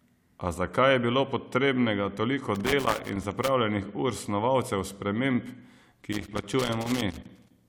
A zakaj je bilo potrebnega toliko dela in zapravljenih ur snovalcev sprememb, ki jih plačujemo mi?